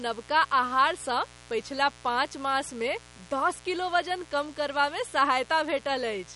नबका आहारसँ पछिला पाँच मासमे दश किलो वजन कम करबामे सहायता भेटल अछि।